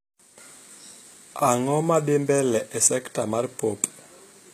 Ang'o madhi mbele e sekta mar pop